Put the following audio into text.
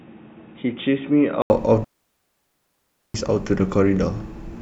he chased me out of out to the corridor